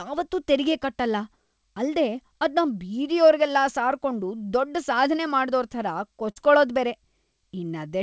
ಯಾವತ್ತೂ ತೆರಿಗೆ ಕಟ್ಟಲ್ಲ, ಅಲ್ದೇ ಅದ್ನ ಬೀದಿಯೋರ್ಗೆಲ್ಲ ಸಾರ್ಕೊಂಡು ದೊಡ್ಡ್‌ ಸಾಧ್ನೆ ಮಾಡ್ದೋರ್‌ ಥರ ಕೊಚ್ಕೊಳೋದ್‌ ಬೇರೆ.. ಇನ್ನದೆಷ್ಟ್‌